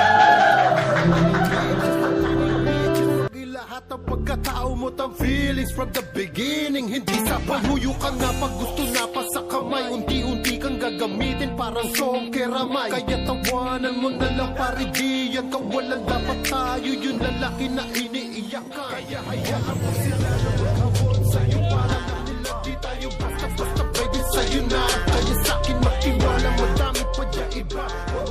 ko lahat ang pagkatao mo tang feelings from the beginning Hindi sa pahuyo ka na pag gusto na pa sa kamay Unti-unti kang gagamitin parang song keramay Kaya tawanan mo na lang parigiyan ka Walang dapat tayo yung lalaki na iniiyak ka Kaya hayaan mo sila